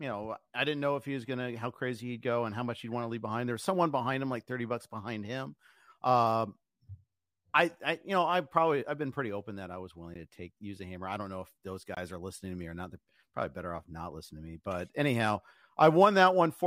know I didn't know if he was gonna how crazy he'd go and how much he'd want to leave behind. There was someone behind him, like thirty bucks behind him. Um, I, I, you know, I probably I've been pretty open that I was willing to take use a hammer. I don't know if those guys are listening to me or not. They're probably better off not listening to me. But anyhow, I won that one